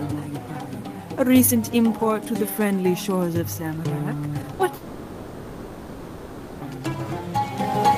magpie. A recent import to the friendly shores of Samarach. What plan?